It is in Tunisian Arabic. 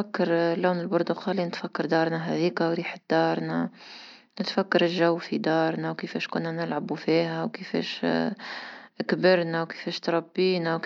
نتفكر اللون البرتقالي نتفكر دارنا هذيكا وريحة دارنا، نتفكر الجو في دارنا وكيفاش كنا نلعب فيها وكيفاش كبرنا وكيفاش تربينا